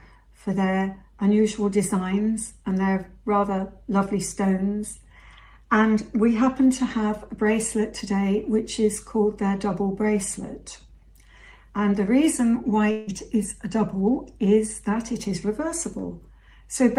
for their unusual designs and their rather lovely stones and we happen to have a bracelet today which is called their double bracelet and the reason why it is a double is that it is reversible so